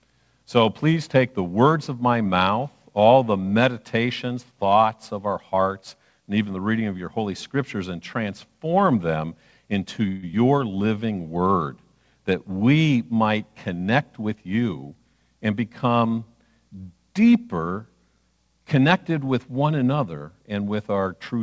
So please take the words of my mouth, all the meditations, thoughts of our hearts, and even the reading of your holy scriptures and transform them into your living word that we might connect with you and become deeper connected with one another and with our true